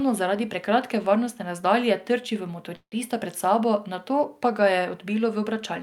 zaradi prekratke varnostne razdalje trčil v motorista pred sabo, nato pa ga je odbilo v obračalnik.